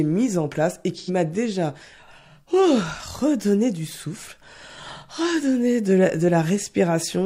mise en place et qui m'a déjà oh, redonné du souffle, redonné de la respiration